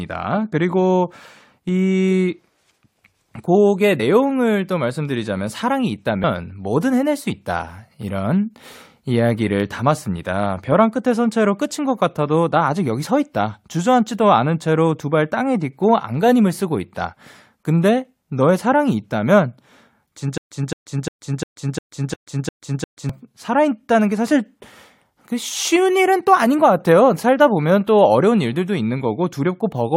같습니다. 그리고 이 곡의 내용을 또 말씀드리자면 사랑이 있다면 뭐든 해낼 수 있다. 이런 이야기를 담았습니다. 벼랑 끝에 선 채로 끝인 것 같아도 나 아직 여기 서 있다. 주저앉지도 않은 채로 두 발 땅에 딛고 안간힘을 쓰고 있다. 근데 너의 사랑이 있다면 진짜 살아있다는 게 사실 그 쉬운 일은 또 아닌 것 같아요. 살다 보면 또 어려운 일들도 있는 거고 두렵고 버거울